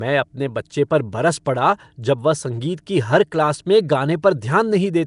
मैं अपने बच्चे पर बरस पड़ा जब वह संगीत की हर क्लास में गाने पर ध्यान नहीं देता